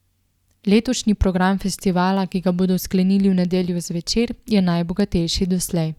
Letošnji program festivala, ki ga bodo sklenili v nedeljo zvečer, je najbogatejši doslej.